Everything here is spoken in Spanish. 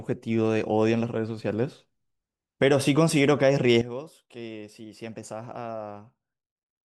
objetivo de odio en las redes sociales, pero sí considero que hay riesgos que si, si empezás a